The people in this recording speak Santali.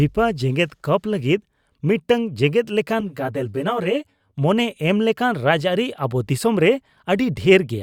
ᱯᱷᱤᱯᱷᱟ ᱡᱮᱜᱮᱫ ᱠᱟᱯ ᱞᱟᱹᱜᱤᱫ ᱢᱤᱫᱴᱟᱝ ᱡᱮᱜᱮᱫ ᱞᱮᱠᱟᱱ ᱜᱟᱫᱮᱞ ᱵᱮᱱᱟᱣ ᱨᱮ ᱢᱚᱱᱮ ᱮᱢ ᱞᱮᱠᱟᱱ ᱨᱟᱡᱽᱟᱹᱨᱤ ᱟᱵᱚ ᱫᱤᱥᱚᱢ ᱨᱮ ᱟᱹᱰᱤ ᱰᱷᱮᱨ ᱜᱮᱭᱟ